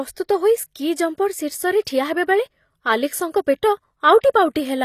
ପ୍ରସ୍ତୁତ ହୋଇ ସ୍କି ଜମ୍ପର ଶୀର୍ଷରେ ଠିଆ ହେବାବେଳେ ଆଲେକ୍ସଙ୍କ ପେଟ ଆଉଟିପାଉଟି ହେଲା।